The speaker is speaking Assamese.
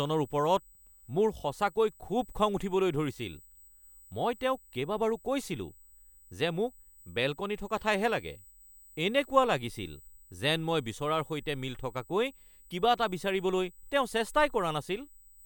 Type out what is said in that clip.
ওপৰত মোৰ সঁচাকৈ খুব খং উঠিবলৈ ধৰিছিল। মই তেওঁক কেইবাবাৰো কৈছিলোঁ যে মোক বেলকনী থকা ঠাইহে লাগে। এনেকুৱা লাগিছিল যেন মই বিচৰাৰ সৈতে মিল থকাকৈ কিবা এটা বিচাৰিবলৈ তেওঁ চেষ্টাই কৰা নাছিল।